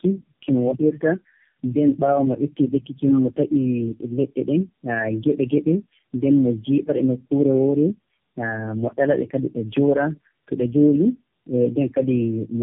ki mo waɗirta. Nden ɓaamo mo ittii lekki kin mo taƴii leɗɗe ɗen geɓe-geɓe, mo jiiɓa-ɗe nokkuure woore. Mo ɗala-ɗe kadi ɗe njoora, to ɗe njoorii nden kadi mo